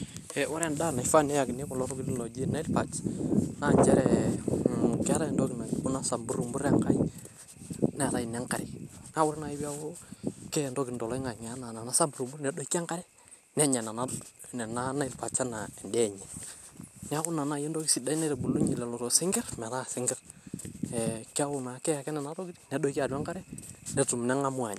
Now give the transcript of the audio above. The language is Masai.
eh ore endaa naifaa neyakini kulo tokitin oji nile perks naa nchere mmh keetae entoki naji